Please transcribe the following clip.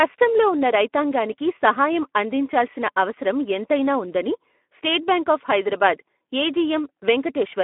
కష్టంలో ఉన్న రైతాంగానికి సహాయం అందించాల్సిన అవసరం ఎంతైనా ఉందని, State Bank of Hyderabad AGM. Venkateshwar